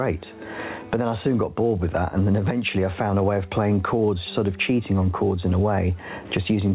great. But then I soon got bored with that, and then eventually I found a way of playing chords, sort of cheating on chords in a way, just using